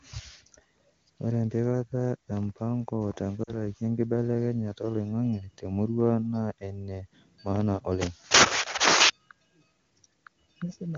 ore empikata empango tenkaraki enkibelekenyata oloingange temurua na ene maana oleng.